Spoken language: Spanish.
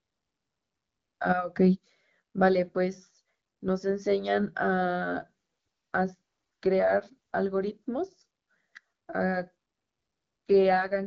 Ah, ok. Vale, pues nos enseñan a, a s- crear algoritmos a que hagan